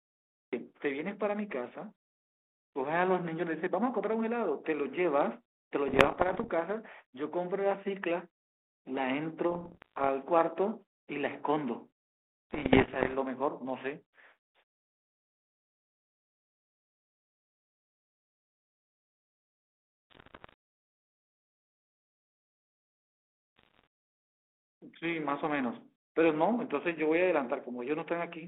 bien, te vienes para mi casa, coges a los niños, le dices, vamos a comprar un helado, te lo llevas, te lo llevas para tu casa, yo compro la cicla, la entro al cuarto y la escondo. Y esa es lo mejor, no sé. Sí, más o menos. Pero no, entonces yo voy a adelantar, como ellos no están aquí,